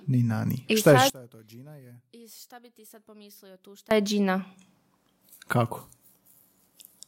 Ni Nani. I šta, je, šta je to? Gina je? I šta bi ti sad pomislio tu? Šta je gina Kako?